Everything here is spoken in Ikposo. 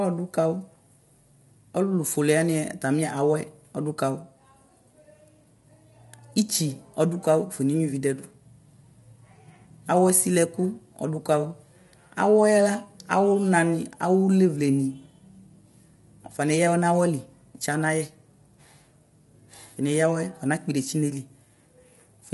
ɔlʋ kawʋ ɔlʋlʋ fʋele wani atami awɛ ɔdʋkawʋ itsi ɔdʋ kawʋ wʋafɔnenyo ivi dɛdʋ awɛ sili ɛkʋ ɔdu kawʋ awɛla awʋ nani awʋ levleni afɔneya awɛ nʋ awɛli tsa nayɛ aneya awɛ anakpidetsi nayili